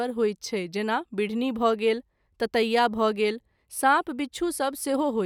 होइत छै जेना बिढ़नी भऽ गेल, ततैया भऽ गेल, साँप बिच्छू सब सेहो